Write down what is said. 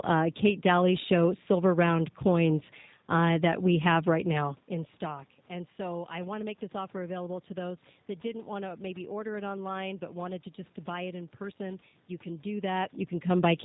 uh, Kate Dalley Show silver round coins uh, that we have right now in stock. And so I want to make this offer available to those that didn't want to maybe order it online but wanted to just to buy it in person. You can do that. You can come by